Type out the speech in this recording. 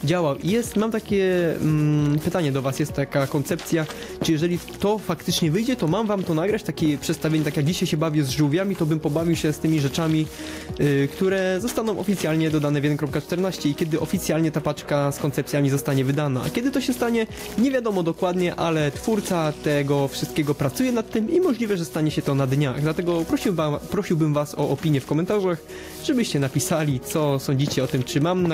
działał. I jest, mam takie mm, pytanie do Was, jest taka koncepcja, czy jeżeli to faktycznie wyjdzie, to mam Wam to nagrać, takie przedstawienie, tak jak dziś osobiście się bawię z żółwiami, to bym pobawił się z tymi rzeczami, yy, które zostaną oficjalnie dodane w 1.14 i kiedy oficjalnie ta paczka z koncepcjami zostanie wydana. A kiedy to się stanie, nie wiadomo dokładnie, ale twórca tego wszystkiego pracuje nad tym i możliwe, że stanie się to na dniach. Dlatego prosiłbym, prosiłbym Was o opinię w komentarzach, żebyście napisali, co sądzicie o tym, czy mam